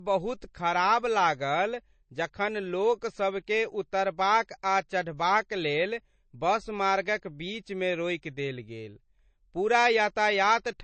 बहुत खराब लागल जखन लोकसभकेँ उतरबाक आ चढ़बाक लेल बस मार्गक बीचमे रोकि देल गेल। पूरा यातायात